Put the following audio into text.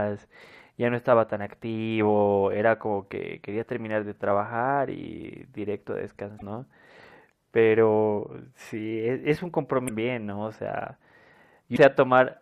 ya no estaba tan activo, era como que quería terminar de trabajar y directo a descansar, ¿no? Pero sí, e- es un compromiso también, ¿no? O sea, yo a tomar